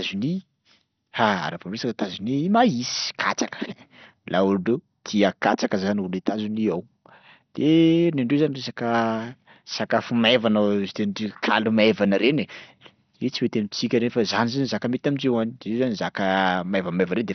Etazonia, ha! Raha vao miresaka Etazonia maïs katsaka laolo reo tia katsaka zany olo Etazonia ao. De nen'reo zany resaka sakafo maivana hozy tenindri- kaly maivana reny e, io tsy mety amintsika reny fa zany zany zaka mety amindreo any, de io zany zaka maivamaivana re de